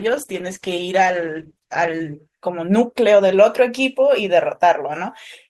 varios, tienes que ir al, al como núcleo del otro equipo y derrotarlo, ¿no?